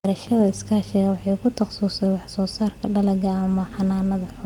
Beerashada iskaashatada waxay ku takhasustay wax soo saarka dalagga ama xanaanada